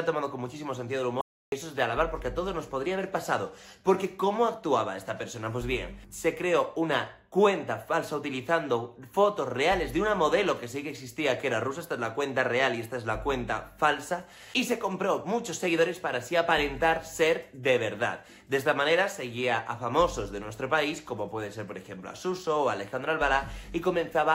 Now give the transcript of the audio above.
ha tomado con muchísimo sentido del humor eso es de alabar porque a todos nos podría haber pasado. Porque ¿cómo actuaba esta persona? Pues bien, se creó una cuenta falsa utilizando fotos reales de una modelo que sí que existía, que era rusa, esta es la cuenta real y esta es la cuenta falsa, y se compró muchos seguidores para así aparentar ser de verdad. De esta manera seguía a famosos de nuestro país, como puede ser por ejemplo a Suso o Alejandro Albalá, y comenzaba